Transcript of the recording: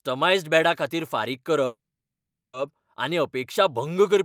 customised बेडा खातीर फारीक करप आनी अपेक्षाभंग करपी